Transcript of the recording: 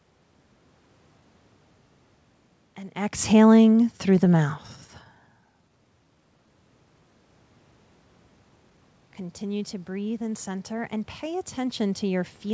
and exhaling through the mouth. Continue to breathe and center and pay attention to your feelings